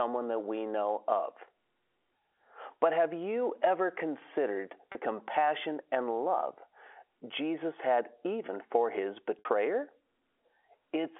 someone that we know of. But have you ever considered the compassion and love Jesus had even for his betrayer? It's